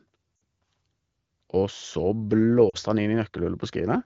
Og så blåste han inn i nøkkelhullet på skrinet.